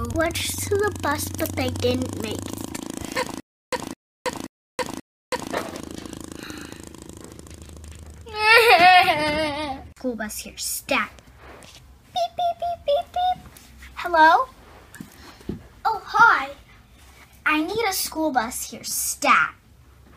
Went to the bus, but they didn't make it. school bus here. Stat. Beep, beep, beep, beep, beep. Hello? Oh, hi. I need a school bus here. Stat.